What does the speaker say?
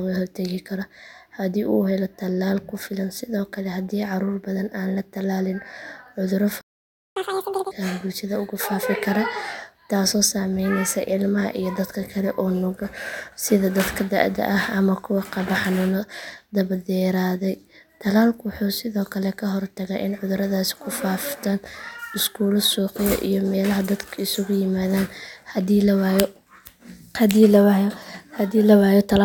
looga hortagi karo haddii uu helo tallaal ku filan sidoo kale haddii carruur badan aan la tallaalin cudurro faafa ayaa si degdeg ah bulshada ugu faafi kara taasoo saameyneysa ilmaha iyo dadka kale ee nugul sida dadka da’da ah ama kuwa qaba xanuunno daba dheeraaday tallaalku wuxuu sidoo kale ka hortagaa in cudurradaasi ku faaftaan iskuullo suuqyo iyo meelaha dadku isugu yimaadaan haddii la waayo